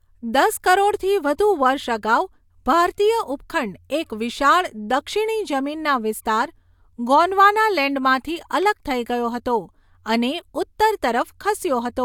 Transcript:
દસ કરોડથી વધુ વર્ષ અગાઉ, ભારતીય ઉપખંડ એક વિશાળ, દક્ષિણી જમીનના વિસ્તાર, ગોંડવાનાલેન્ડમાંથી અલગ થઈ ગયો હતો અને ઉત્તર તરફ ખસ્યો હતો.